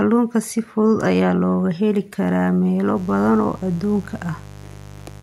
Kalluunka si fudud ayaa looga heli karaa meelo badan oo adduunka ah.